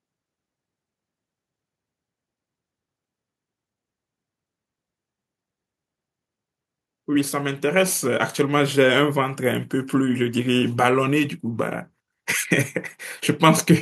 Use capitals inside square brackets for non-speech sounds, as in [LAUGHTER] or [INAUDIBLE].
Oui, ça m'intéresse. Actuellement, j'ai un ventre un peu plus, je dirais, ballonné. Du coup, bah, [LAUGHS] je pense que